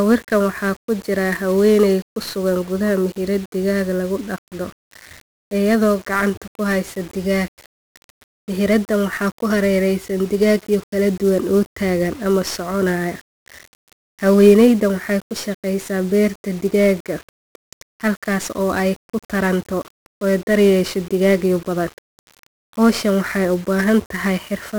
Sawirkan waxaa ku jira haweeney ku sugan gudaha meherad digaag lagu dhaqdho ayadoo gacanta ku hayso digaag. Meheradan maxaa ku hareeraysan? Digaag kala duwan oo taagan ama soconaya. Haweeneydan waxay ka shaqaysaa beerta digaagga halkaas oo ay ku taranto ayna daryeesho digaagga badan. Hawshan waxay u baahantahay xirfado